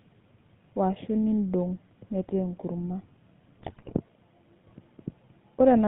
ashu indong metaa enkurma ore